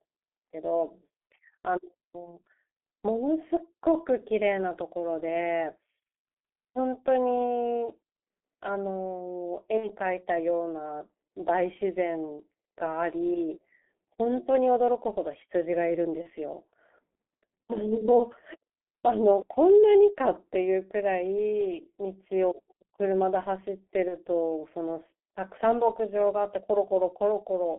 けど、あの、ものすごく綺麗なところで、本当に、あの、絵描いたような大自然があり、本当に驚くほど羊がいるんですよ。もうあの、こんなにかっていうくらい道を車で走ってると、そのたくさん牧場があってコロコロコロコロ